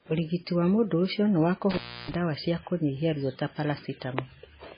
ũrigiti wa mũrimũ ũcio nĩ wa ndawa cia kũnyihia rũo ta paracetamol.